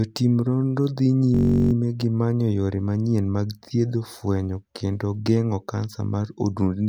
Jotim nonro dhii nyime gi manyo yore manyien mag thiedho, fwenyo, kendo geng'o kansa mar odundni